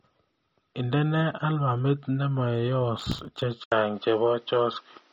Indene albamit nemayoos chechang chebo choski